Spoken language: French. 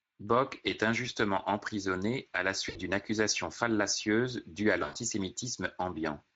Bok est injustement emprisonné à la suite d'une accusation fallacieuse due à l'antisémitisme ambiant.